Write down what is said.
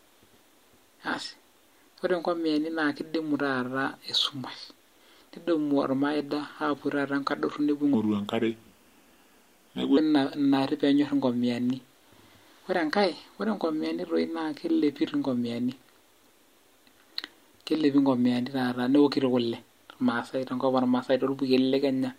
Asi ore nkomiyani naa keidim esumash neidimu ormaida nepuo taata nkaduor nepuo aingoru enkare neaku ina naari peyie enyorri nkomiyani. Ore enkai ore nkomiyani naa kelipu doi nkomiyani taata neoki tii kuke maasai tenkop enkenya